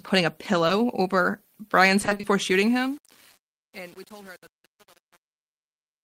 putting a pillow over Brian's head before shooting him. And we told her that the pillow in question was a couch cushion.